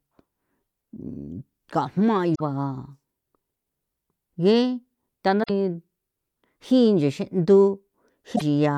kajma yuba gi tanda jinche xe'ndu jinche ya